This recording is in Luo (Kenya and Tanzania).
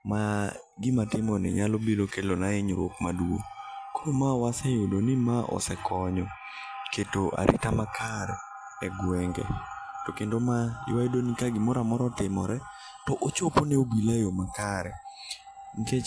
ma gimatimoni nyalo biro kelo na hinyruok maduong'. Koro ma waseyudo ni ma osekonyo keto arita makare e gwenge. To kendo ma wayudo ni ka gimoro amora otimore to ochopo ne obila e yo makare. Nikech